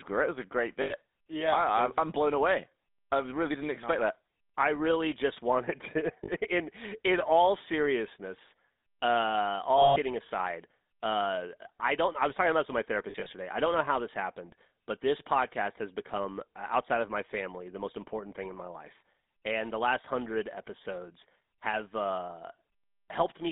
great. It was a great bit. Yeah, I, was, I'm blown away. I really didn't expect no. that. I really just wanted to, in in all seriousness, uh, all kidding aside, uh, I don't. I was talking about this with my therapist yesterday. I don't know how this happened, but this podcast has become uh, outside of my family the most important thing in my life. And the last hundred episodes have uh, helped me